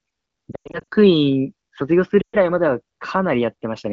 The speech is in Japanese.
大学院卒業すらいまではかなりやってましたね。